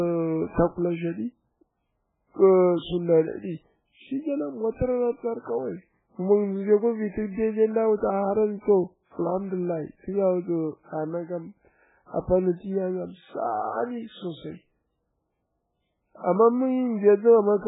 takulashiu aɗi, sudani aɗi, to shikenan mwa tira ra ptsari kawai, mi ngi tsitsi a kwa vinati a harani kawai to alhamdulillah. Ana kam a paniyi ti yaga msirah sosai, amma ini nzi a tsi nga amma